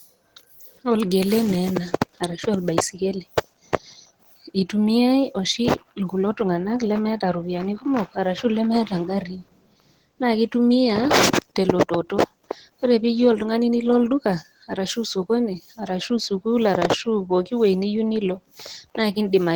Olgele naa ena arashu olbaisikeli. Eitumiai oshi kulo tung'ana lemeeta iropiani kumok arashu lemeeta ingarin. Naa keitumia te elototo, ore pee iyou oltang'ani nilo olduka, arashu sokoni arashu sukuul arashu pooki wueji niyiou nilo naa kindim